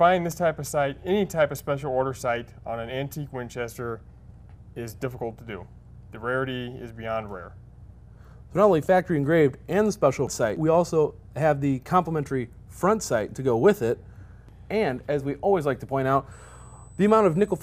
find this type of sight, any type of special order sight on an antique Winchester is difficult to do. The rarity is beyond rare. So not only factory engraved and the special sight, we also have the complementary front sight to go with it. And as we always like to point out, the amount of nickel